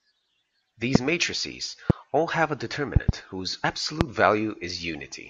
These matrices all have a determinant whose absolute value is unity.